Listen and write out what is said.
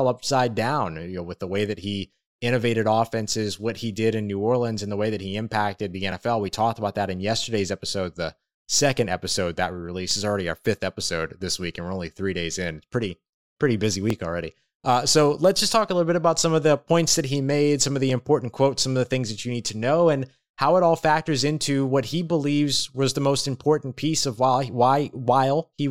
upside down you know, with the way that he innovated offenses, what he did in New Orleans and the way that he impacted the NFL. We talked about that in yesterday's episode, the second episode that we released is already our fifth episode this week, and we're only three days in. It's pretty, pretty busy week already. Uh, so let's just talk a little bit about some of the points that he made, some of the important quotes, some of the things that you need to know, and how it all factors into what he believes was the most important piece of why, why while he